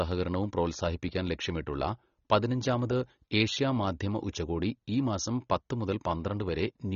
സഹകരണവും പ്രോത്സാഹിപ്പിക്കാൻ ലക്ഷ്യമിട്ടുള്ള പതിനഞ്ചാമത് ഏഷ്യാ മാധ്യമ ഉച്ചകോടി ഈ മാസം പത്ത് മുതൽ പന്ത്രണ്ട് വരെ